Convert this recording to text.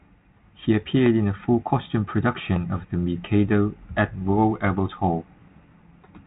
He appeared in a full costume production of "The Mikado" at Royal Albert Hall.